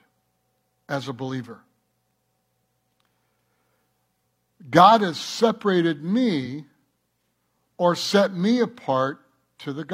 as a believer. God has separated me or set me apart to the